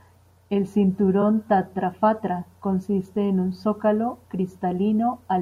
El cinturón Tatra-Fatra consiste en un zócalo cristalino